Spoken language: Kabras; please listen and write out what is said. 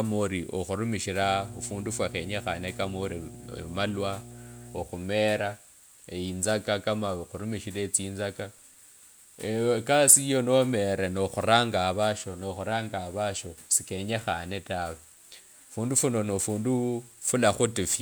kama ori orumushira ofundu fukhenyekhane kama ori amalwa khumela eitsaka kama ori okhurumishira etsitsaka ewe kasi iyo nomeere nokhuranga avatsyo nokhuranga avatsyo sikenyekhana tawe fundu funo nofundu fulakhutufia